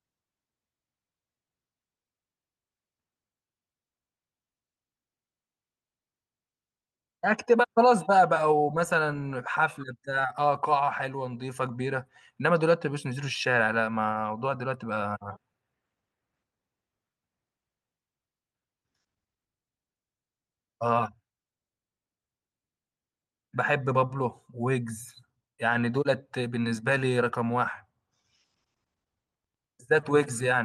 أكتب بقى خلاص بقى بقى مثلا حفلة بتاع آه قاعة حلوة نظيفة كبيرة إنما دلوقتي مش نزلوا الشارع لا ما الموضوع دلوقتي بقى آه بحب بابلو ويجز يعني دولت بالنسبة لي رقم واحد بالذات ويجز يعني